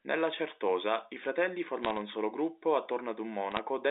Nella certosa, i fratelli formano un solo gruppo attorno ad un monaco